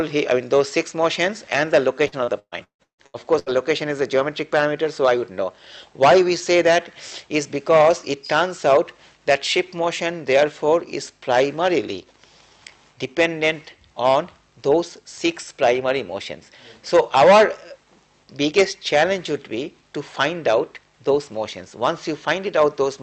he, I mean those six motions and the location of the point. Of course, the location is a geometric parameter, so I would know. Why we say that is because it turns out that ship motion therefore is primarily dependent on those six primary motions. So, our biggest challenge would be to find out those motions. Once you find it out those